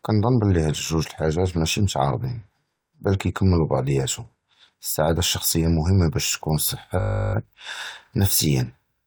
כנְצַנּ בְּלִי הַדָּא זּוּז לְחַאגּוּת מַאשִי מִתְעַרְדִיפִין, בַּלַּאק יִכַּמְּלוּ בְּעַדִּיהוּם, הַסַּעָאדָה אֶל-פְרְסוֹנִיָּה מְהִם בַּשּׁ תִּקוּן סַח נַפְסִיָּאן